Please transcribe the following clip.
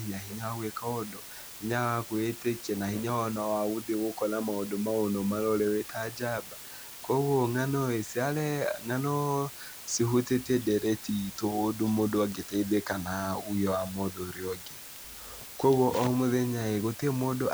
hinya, hinya wa gwĩka ũndũ, hinya wa kwĩyĩtĩkia na hinya ona wa gũthiĩ gũkora maũndũ mau na ũmarore wĩ ta njamba. Kogwo ng'ano rĩ, cihutĩtie ndereti itu ũndũ mũndũ agĩteithĩka na wa mũndũ ũrĩa ũngĩ. Kogwo o mũthenya ĩĩ, gũtirĩ mũndũ